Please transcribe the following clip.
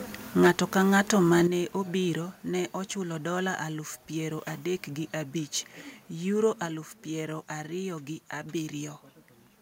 ng’ato ka ng’ato ma ne obiro ne chulo dola aluf piero adek gi abich (Euro aluf piero ariyo gi abiriyo).